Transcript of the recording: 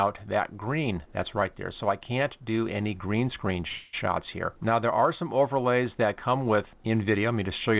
out that green that's right there, so I can't do any green screen shots here. Now there are some overlays that come with InVideo, let me just show you